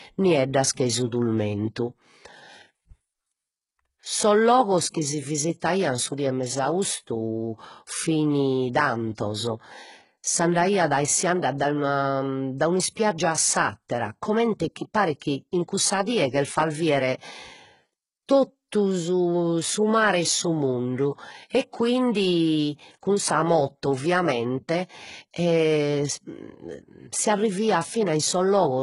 nieddas chei su turmentu. Sos logos chi si visitaian su die 'e mesaustu fin tantos, s'andaiat e si andan dai una dai un'ispiaggia a s'attera, comente chi paret chi in cussa die cherfas bider totu su mare 'e su mundu e quindi cun sa moto ovviamente e s'arriviat fina in sos logos